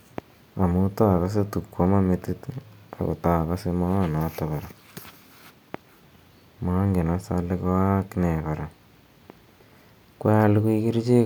amu taa kase tako ama metit ako taa kase maanotok kora. Mangen as ale koaak nee kora. Ko alugui kerichek